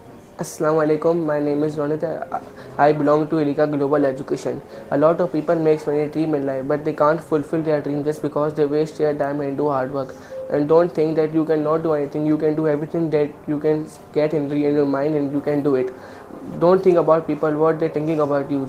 Assalamu alaikum, my name is Ronit. I belong to ELICA Global Education. A lot of people makes many dreams in life, but they can't fulfill their dream just because they waste their time and do hard work. And don't think that you cannot do anything. You can do everything that you can get in, in your mind and you can do it. Don't think about people, what they're thinking about you.